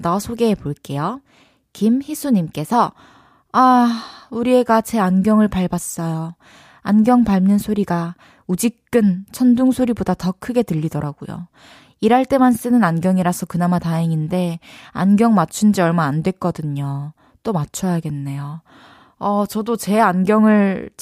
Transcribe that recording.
더 소개해 볼게요. 김희수님께서 아, 우리 애가 제 안경을 밟았어요. 안경 밟는 소리가 우직근 천둥 소리보다 더 크게 들리더라고요. 일할 때만 쓰는 안경이라서 그나마 다행인데 안경 맞춘 지 얼마 안 됐거든요. 또 맞춰야겠네요. 어, 저도 제 안경을